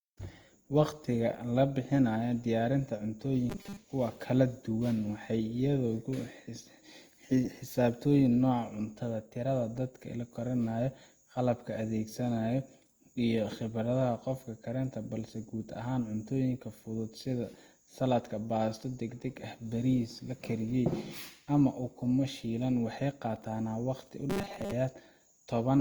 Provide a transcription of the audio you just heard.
Waqtiga labixinayo diyarinta cuntoyinka kuwa kala duwan waxay ayaga xisabtoyin noca cuntada tirada dadka lokarinayo qalabka adegsanayo iyo khibarada qofka karinta balse guud ahan cuntoyinka fudud sida Saladka, Basto dagdag ah sida baris lakariyay ama ukuuma shilan waxey qatana waqti u daxeya taban